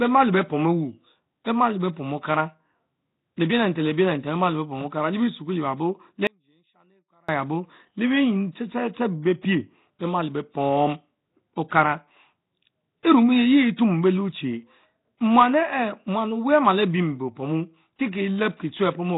malo beh Pom entu, Okara le-biele-nten le-biele-nten beh malo beh Pom Okama lebasukuel ebiato. eyabo te Lebienyin tsetse tseh abie ben pieh beh malo beh Pom Okara, Erumu yiye etumu belu chi muan ehh ehh, muam Dich amalo ah biem mbe opomu, Kekre elet-kie tone ah pomo